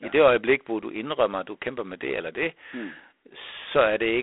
Ja. I det øjeblik, hvor du indrømmer, at du kæmper med det eller det, hmm. så er det